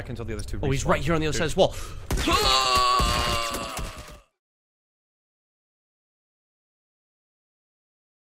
until the other two. Oh, he's right here on the other side of Oh, save me, save me, save me, save me, save me. Come here. I'm down. They're pushing.